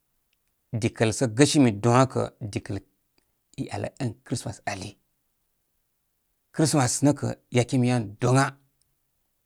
Dikəl sə gəsimi doŋa kə dikəl i yal ən khrismass ali. Chrismass nəkə yakimi yan doŋa.